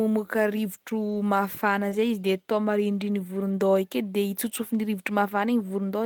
magnamoamoaka rivotro mafana zay izy de atao marindrigny volon-dôha ake de itsotsofin'ny rivotro mafana igny i volon-dôha